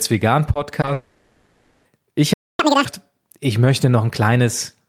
vegan Podcast Ich habe mir gedacht, ich möchte noch ein kleines